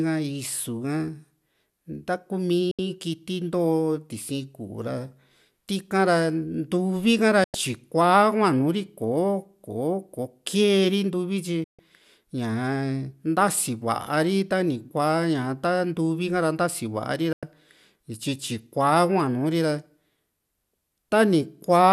ha isu ka ntakumi kiti nto ti´sin kuu ra tika ra ntuvi ka ra tyikua hua nùù ri kò´o kò´o ke kee ri ntuvi tyi ñaa ntasii va´a ri tani kuaa ña ta ntuvi ka´ra ntasi va´a ri tyi tyikua hua nùù ri´ra tani kuaa